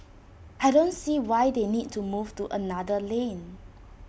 I don't see why they need to move to another lane